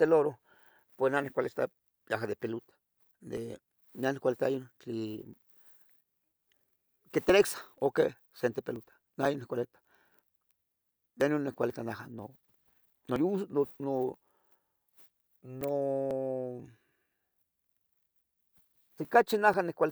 loro uan naja nicuilita a yehua de pilota. Nah nicuilita tlen ictelecsa sente pelota, neh inon nicuelita yeh non nicuilita ocachi naja nicuelita